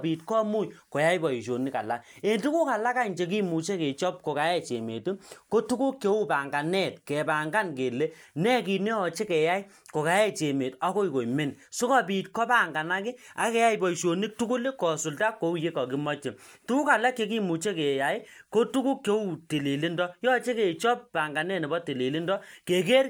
komuch koyai boishonik alak en tugk alak any chekimuche kechop kokaech emet ii ko tuguk panganet kepangan kele nekit neyoche keyai kokaech akoi koimen sikopit kobanganak ii ak keyai boishonik tugul ii kosulda kou yekokimoche tuguk alak chekimuche keyai kotuguk cheu tililindo yoche kechop panganet nepo tililindo keger